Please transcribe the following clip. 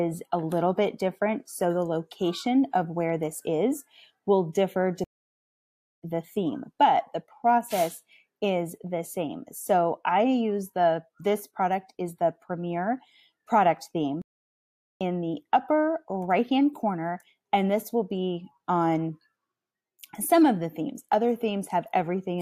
a little bit different, so the location of where this is will differ the theme, but the process is the same. So I use the this product is the premier product theme in the upper right hand corner, and this will be on some of the themes. Other themes have everything